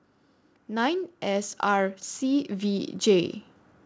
nine S R C V J